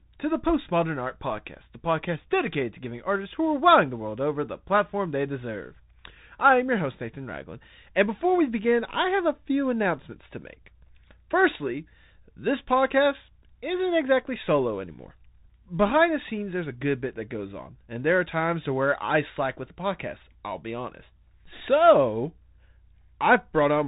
to the Postmodern Art Podcast, the podcast dedicated to giving artists who are wowing the world over the platform they deserve. I am your host, Nathan Ragland, and before we begin, I have a few announcements to make. Firstly, this podcast isn't exactly solo anymore. Behind the scenes, there's a good bit that goes on, and there are times where I slack with the podcast, I'll be honest. So, I've brought on